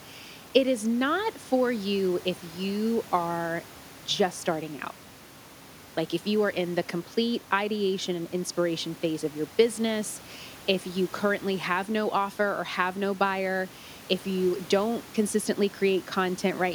It is not for you if you are just starting out. Like if you are in the complete ideation and inspiration phase of your business, if you currently have no offer or have no buyer, if you don't consistently create content right